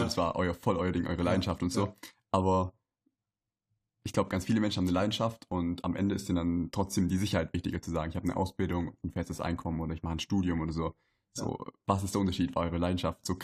das war euer, voll euer Ding, eure Leidenschaft und so. Aber ich glaube, ganz viele Menschen haben eine Leidenschaft und am Ende ist denen dann trotzdem die Sicherheit wichtiger zu sagen, ich habe eine Ausbildung, ein festes Einkommen oder ich mache ein Studium oder so. So, ja. was ist der Unterschied? War eure Leidenschaft so